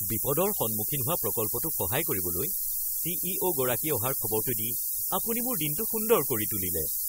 বিপদৰ সন্মুখীন হোৱা প্ৰকল্পটোক সহায় কৰিবলৈ চি.ই.অ’. গৰাকী অহাৰ খবৰটো দি আপুনি মোৰ দিনটো সুন্দৰ কৰি তুলিলে!